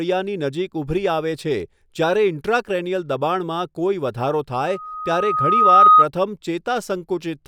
તળિયાની નજીક ઉભરી આવે છે, જ્યારે ઇન્ટ્રાક્રેનિયલ દબાણમાં કોઈ વધારો થાય ત્યારે ઘણીવાર પ્રથમ ચેતા સંકુચિત